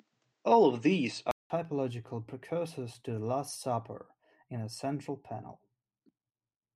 All of these are typological precursors to the Last Supper in the central panel.